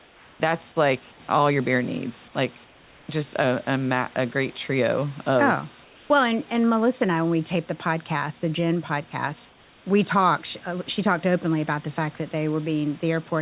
that's like all your beer needs. Like just a a, ma- a great trio of. Oh. Well, and, and Melissa and I, when we taped the podcast, the Gin podcast, we talked, she, uh, she talked openly about the fact that they were being, the airport